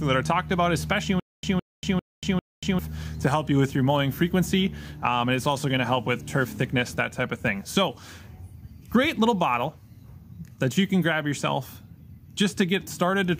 that are talked about, especially when to help you with your mowing frequency. Um, and it's also gonna help with turf thickness, that type of thing. So great little bottle that you can grab yourself just to get started to